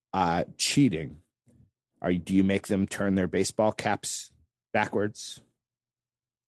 uh, cheating are you, do you make them turn their baseball caps backwards